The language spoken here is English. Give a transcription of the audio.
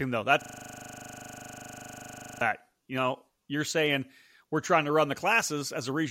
though. That's that. You know you're saying we're trying to run the classes as a regional